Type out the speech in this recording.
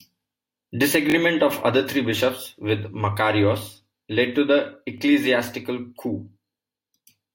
Disagreements of the other three bishops with Makarios lead to the Ecclesiastical coup.